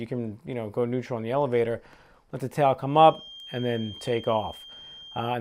you can, you know, go neutral on the elevator, let the tail come up, and then take off. Uh, and